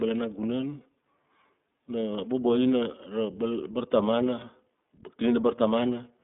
balanagunan, na vaboina ra bartamana, kini na bartamana,